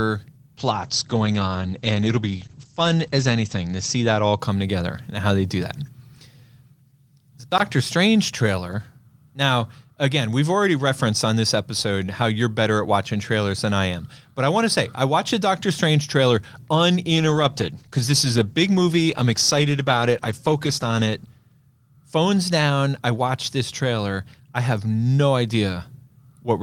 plots going on, and it'll be fun as anything to see that all come together and how they do that. The Doctor Strange trailer. Now, again, we've already referenced on this episode how you're better at watching trailers than I am. But I want to say, I watch the Doctor Strange trailer uninterrupted because this is a big movie. I'm excited about it. I focused on it. Phones down. I watched this trailer. I have no idea what